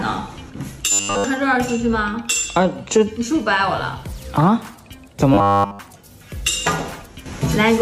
呢？你知道我穿这样出去吗？啊，这你是不是不爱我了？啊？怎么了？来，你给